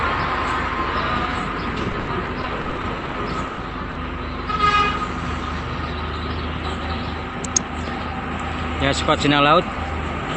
Ya, suka Cina Laut,